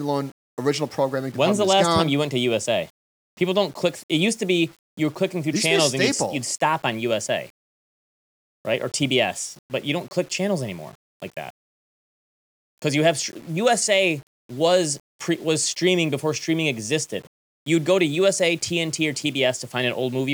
original programming. When's the last gone. time you went to USA? People don't click. It used to be you were clicking through channels and you'd, you'd, stop on USA, right, or TBS, but you don't click channels anymore like that because you have USA was pre, was streaming before streaming existed. You'd go to USA, TNT, or TBS to find an old movie